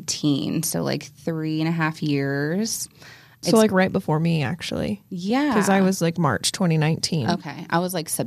so like three and a half years. So it's, like right before me, actually. Yeah, because I was like March 2019. Okay, I was like